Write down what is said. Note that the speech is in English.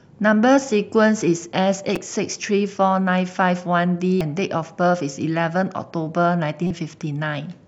number sequence is S eight six three four nine five one D and date of birth is eleven October nineteen fifty nine